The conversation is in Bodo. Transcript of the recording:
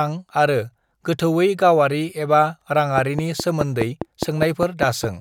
आरो गोथौयै गावारि एबा राङारिनि सोमोन्दै सोंनायफोर दासों।